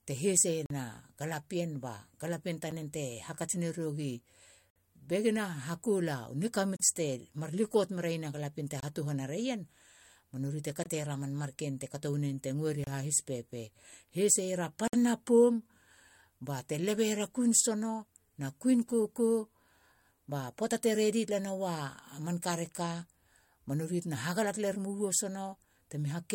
te haseiena galapien ba galapien tanen te hakats naro gi. na hakol a nikamits te mar likot mereiena galapien te hatuhana reien. ba nori te kateiera mar manken te kato waneni te nguera hahis pepe heseiera pana poum bante leba iera kuin sono na kuin koko ba poata te redi tala nua manka reka banori te hagala talerumu wesono ba te